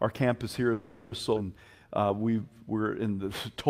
our campus here is sold, and uh, we we're in the